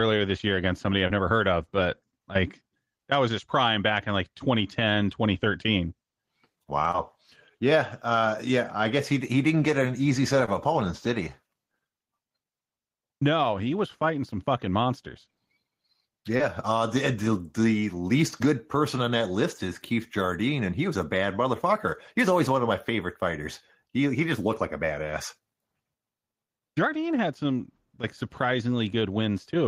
earlier this year against somebody I've never heard of, but like that was his prime back in like 2010, 2013. Wow. Yeah, uh, yeah. I guess he he didn't get an easy set of opponents, did he? No, he was fighting some fucking monsters. Yeah, uh, the, the, the least good person on that list is Keith Jardine, and he was a bad motherfucker. He was always one of my favorite fighters. He he just looked like a badass. Jardine had some like surprisingly good wins too,